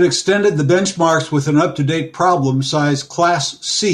extended the benchmarks with an up-to-date problem size "Class C".